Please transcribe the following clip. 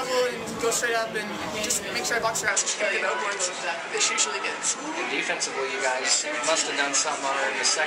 trouble and go straight up and just make sure I box her out so she can get the boards that she usually gets. And defensively, you guys must have done something on her in the second